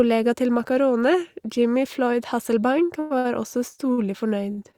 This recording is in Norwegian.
til Maccarone, Jimmy Floyd Hasselbaink var også storlig fornøyd.